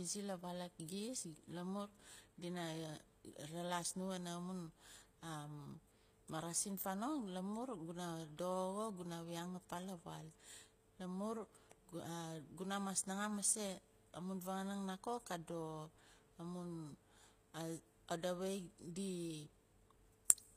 izi lavaal agiz lamur dina ralaas nu wanaa amun marasin fanong lamor guna doxo xo guna wiyang apalavaal. Lamur guna mas naxaam mase amun fanganing nako ka doxo. Amun di